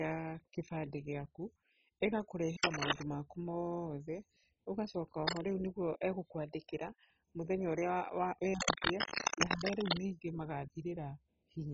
ya kĩbandĩ gĩaku, ĩgakũrehera maũndũ maku mothe, ũgacoka oho rĩu nĩguo egũkũandĩkĩra mũthenya ũrĩa wa wa werũhia, na harĩa rĩu ningi magathirĩra hinya